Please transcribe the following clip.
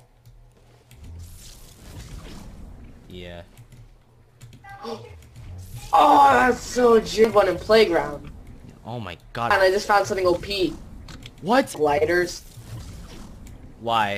Yeah. oh, that's so legit one in playground. Oh my god. And I just found something OP. What? Gliders. Why?